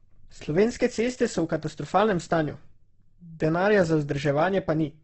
Slovenske ceste so v katastrofalnem stanju, denarja za vzdrževanje pa ni.